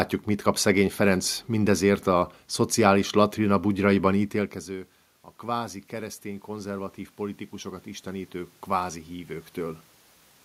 mit kap szegény Ferenc mindezért a szociális latrina bugyraiban ítélkező, a kvázi keresztény konzervatív politikusokat istenítő kvázi hívőktől.